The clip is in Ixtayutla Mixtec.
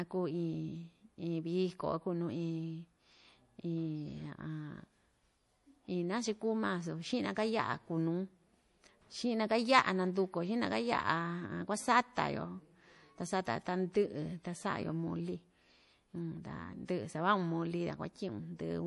a kuu iin iin viko a kuu nuu iin iin iin nachuku maa su xi'na‑ka ya'a kuu nuu xi'na‑ka ya'a nandukuo xi'na‑ka ya'a kuasata‑yo ta sata‑yo tandɨ'ɨ ta sa'a‑yo muli ta ndɨ'ɨ sava'un muli ta kuatyi'un ndɨvun